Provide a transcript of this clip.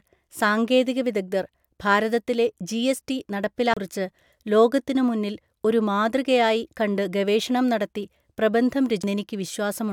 സാങ്കേതികവിദഗ്ധര്‍ ഭാരതത്തിലെ ജിഎസ്ടി നടപ്പിലാക്കലിനെക്കുറിച്ച് ലോകത്തിനുമുന്നില് ഒരു മാതൃകയായി കണ്ട് ഗവേഷണം നടത്തി പ്രബന്ധം എന്നെനിക്ക് വിശ്വാസമുണ്ട്.